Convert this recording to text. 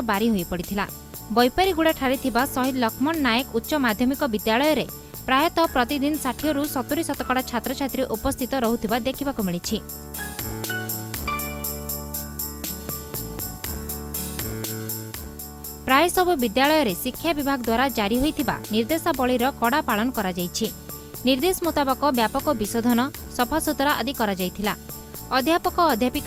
ବାରି ହୋଇପଡ଼ିଥିଲା ବୈପାରିଗୁଡ଼ାଠାରେ ଥିବା ଶହୀଦ ଲକ୍ଷ୍ମଣ ନାୟକ ଉଚ୍ଚ ମାଧ୍ୟମିକ ବିଦ୍ୟାଳୟରେ ପ୍ରାୟତଃ ପ୍ରତିଦିନ ଷାଠିଏରୁ ସତୁରି ଶତକଡ଼ା ଛାତ୍ରଛାତ୍ରୀ ଉପସ୍ଥିତ ରହୁଥିବା ଦେଖିବାକୁ ମିଳିଛି ପ୍ରାୟ ସବୁ ବିଦ୍ୟାଳୟରେ ଶିକ୍ଷା ବିଭାଗ ଦ୍ୱାରା ଜାରି ହୋଇଥିବା ନିର୍ଦ୍ଦେଶାବଳୀର କଡ଼ା ପାଳନ କରାଯାଇଛି ନିର୍ଦ୍ଦେଶ ମୁତାବକ ବ୍ୟାପକ ବିଶୋଧନ ସଫାସୁତୁରା ଆଦି କରାଯାଇଥିଲା ଅଧ୍ୟାପକ ଅଧ୍ୟାପିକାମାନେ